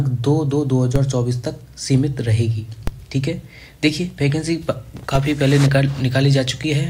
दो दो हज़ार चौबीस तक सीमित रहेगी ठीक है देखिए वैकेंसी काफ़ी पहले निकाल निकाली जा चुकी है